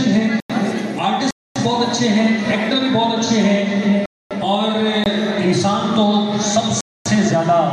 हैं बहुत अच्छे हैं एक्टर भी बहुत अच्छे हैं और इंसान तो सबसे ज़्यादा